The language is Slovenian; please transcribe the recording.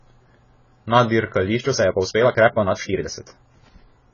Na dirkališču se je povzpela krepko nad štirideset.